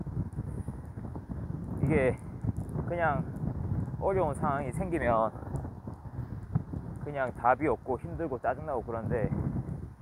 이게 그냥 어려운 상황이 생기면 그냥 답이 없고 힘들고 짜증나고 그런데